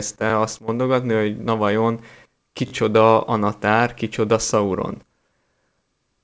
elkezdte azt mondogatni, hogy na vajon kicsoda Anatár, kicsoda Sauron.